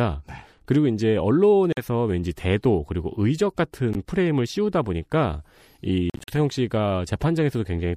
네. 그리고 이제 언론에서 왠지 대도 그리고 의적 같은 프레임을 씌우다 보니까 이 조태용 씨가 재판장에서도 굉장히